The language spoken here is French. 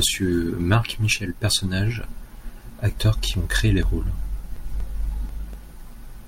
Monsieur MARC-MICHEL PERSONNAGES Acteurs qui ontcréé les rôles.